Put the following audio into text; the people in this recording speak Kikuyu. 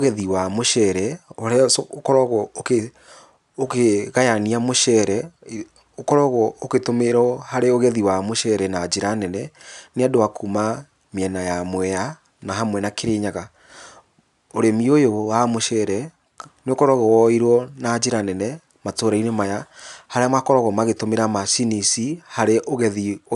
ũgethi wa mũcere, ũrĩa ũkoragwo ũkĩ ũkĩgayania mũcere, ũkoragwo ũgĩtũmĩrwo harĩ ũgethi wa mũcere na njĩra nene, nĩ andũ a kuma mĩena ya Mwea, na hamwe na Kĩrĩnyaga. Ũrĩmi ũyũ wa mũcere, nĩũkoragwo woyeirwo na njĩra nene matũra-inĩ maya, harĩa makoragwo magĩtũmĩra macini ici harĩ ũgethi